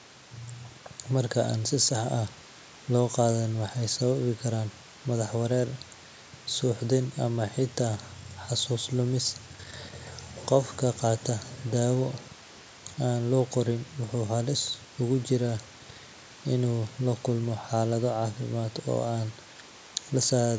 marka aan si sax ah loo qaadan waxay sababi karaan madax wareer, suuxdin ama xitaa xasuus lumis. Qofka qaata daawo aan loo qorin wuxuu halis ugu jiraa inuu la kulmo xaalado caafimaad oo aan la